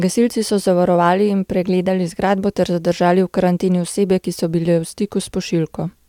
Gasilci so zavarovali in pregledali zgradbo ter zadržali v karanteni osebe, ki so bile v stiku s pošiljko.